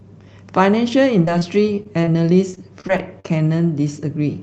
financial industry analyst Fred Cannon disagreed